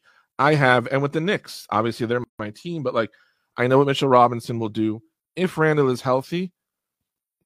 I have and with the Knicks, obviously they're my team, but like I know what Mitchell Robinson will do. If Randle is healthy,